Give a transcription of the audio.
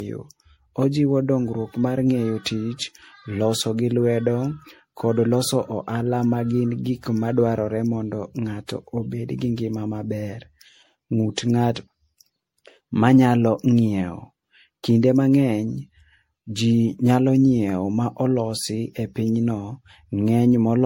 ojiwo dongruok mar ng'eyo tich loso gi lwedo kod loso ohala mar gik ma dwarore mondo ng'ato obed gi ngima ma ber. Ut ng'ato ma nyalo ngiewo, kinde mangeny ji nyalo ngiewo gik ma olos e piny no ng'eny